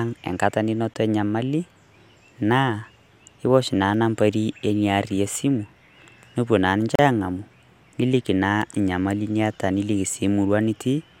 ang' enkata ninoto enyamali, naa iosh nambaari enia aari e simu, nepoo naa ninchee ang'amuu niliiki naa enyamali nieta niliki sii murrua nitii